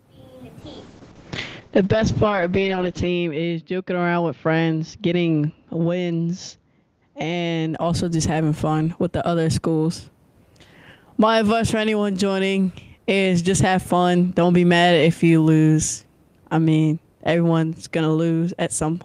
The best part of being on a team is joking around with friends, getting wins, and also just having fun with the other schools. My advice for anyone joining is just have fun. Don't be mad if you lose. I mean, everyone's going to lose at some